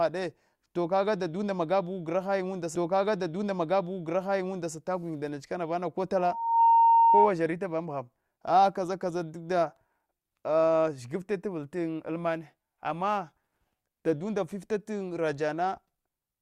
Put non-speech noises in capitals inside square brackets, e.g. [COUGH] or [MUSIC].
hahade to kaga dadmunda magabu grahanyi wunda sat gulayin nda neche kana vana kotala kowa zharita kana va amgham a kaza kaza duk da [HESITATION] zhigifts taul ta almane ama dadunda fita tin tajana